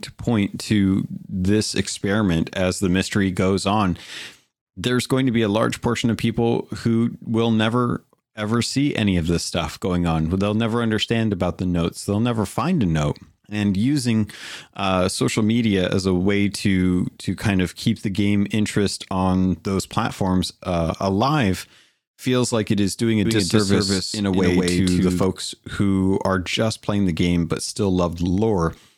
point to this experiment as the mystery goes on. There's going to be a large portion of people who will never ever see any of this stuff going on. They'll never understand about the notes. They'll never find a note and using uh, social media as a way to to kind of keep the game interest on those platforms uh, alive feels like it is doing a disservice in a way to the folks who are just playing the game but still love the lore,